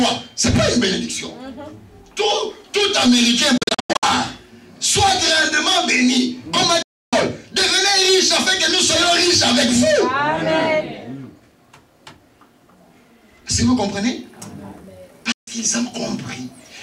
toi, c'est pas une bénédiction tout, tout Américain peut l'avoir. Sois grandement béni, comme a Paul. Devenez riche afin que nous soyons riches avec vous. Amen. Est-ce que vous comprenez Parce qu'ils ont compris